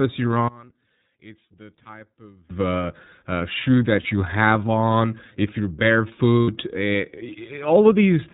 you're on, it's the type of uh, uh, shoe that you have on, if you're barefoot. Eh, eh, all of these